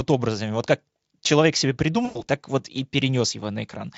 образами. Вот как человек себе придумал, так вот и перенес его на экран.